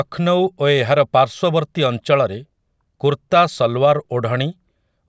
ଲକ୍ଷ୍ନୌ ଓ ଏହାର ପାର୍ଶ୍ୱବର୍ତ୍ତୀ ଅଞ୍ଚଳରେ କୁର୍ତା ସଲୱାର୍ ଓଢ଼ଣୀ